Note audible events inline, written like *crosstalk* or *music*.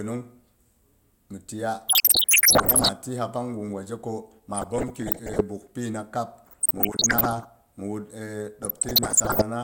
khinung mi tiya gu na ma tiyisa pang gu gwa jeko ma bom ki buug pina kab, mu wun naakha, *hesitation* ɗebti nasara na